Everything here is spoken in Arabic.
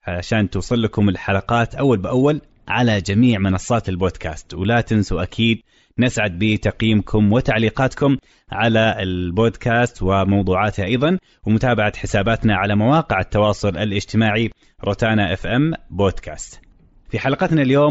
عشان توصل لكم الحلقات أول بأول على جميع منصات البودكاست ولا تنسوا أكيد نسعد بتقييمكم وتعليقاتكم على البودكاست وموضوعاته ايضا ومتابعه حساباتنا على مواقع التواصل الاجتماعي روتانا اف ام بودكاست. في حلقتنا اليوم